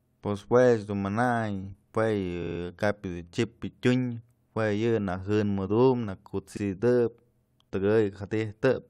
Pues juech dun manayn jue yë kap yëdun chyëpë tyun jue yë na jën mëdum nä kut'sidëb tëkë jadyjtëpë